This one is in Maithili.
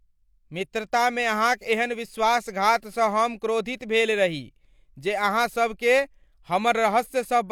मित्रता में अहाँक एहन विश्वासघात स हम क्रोधित भेल रही जे अहाँ सब के हमर रहस्य सब